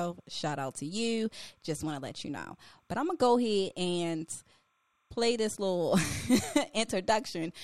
shout out to you. Just want to let you know. But I'm gonna go ahead and play this little introduction